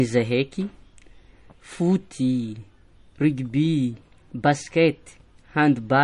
heky, foty, rugby, baskety, hand ball,